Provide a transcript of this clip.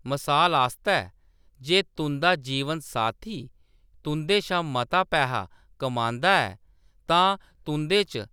मसाल आस्तै, जे तुंʼदा जीवनसाथी तुंʼदे शा मता पैहा कमांदा ऐ, तां तुंʼदे च